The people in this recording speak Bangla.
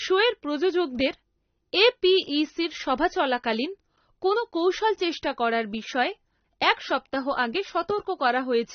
শোয়ের প্রযোজকদের এপিইসির সভা চলাকালীন কোনও কৌশল চেষ্টা করার বিষয়ে এক সপ্তাহ আগে সতর্ক করা হয়েছিল।